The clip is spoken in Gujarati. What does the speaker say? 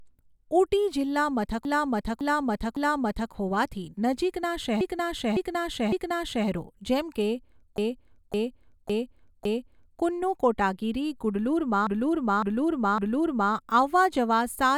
ઊટી જિલ્લા મથક હોવાથી નજીકના શહેરો જેમકે કુન્નુ કોટાગિરી ગુડલુરમાં આવવા જવા સારી